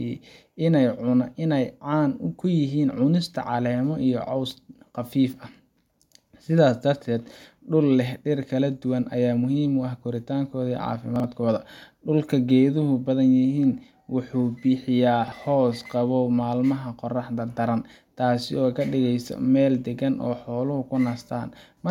inay caan ku yihiin cunista caleemo iyo caws qafiif ah, sidaas darteed dhul leh dhir kala duwan ayaa muhiim u ah korriinkooda iyo caafimaadkooda. Dhulka geeduhu badan yihiin wuxuu bixiyaa hoos qabow maalmaha qorraxda daran, taasoo ka dhigaysa meel deggan oo xooluhu ku nastaan.